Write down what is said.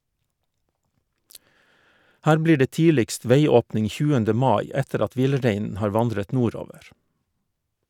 Her blir det tidligst veiåpning 20. mai etter at villreinen har vandret nordover.